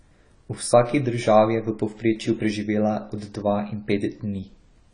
V vsaki državi je v povprečju preživela od dva in pet dni.